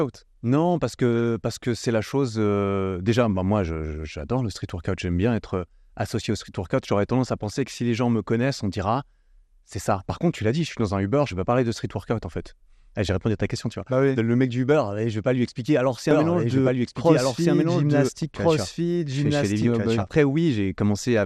workout. Non, parce que c'est parce que la chose. Euh, déjà, bah, moi, j'adore le street workout. J'aime bien être associé au street workout, j'aurais tendance à penser que si les gens me connaissent, on dira c'est ça. Par contre, tu l'as dit, je suis dans un Uber, je vais pas parler de street workout en fait. Eh, j'ai répondu à ta question, tu vois. Bah le mec du Uber, je vais pas lui expliquer. Alors, c'est un mélange de crossfit, gymnastique, tu vois. Je, fais, je fais, des vidéos. Bah Après, oui, j'ai commencé